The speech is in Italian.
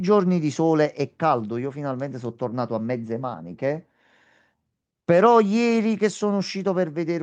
giorni di sole e caldo. Io finalmente sono tornato a mezze maniche. Però ieri che sono uscito per vedere